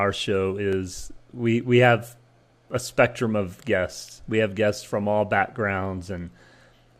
our show is we we have a spectrum of guests. We have guests from all backgrounds and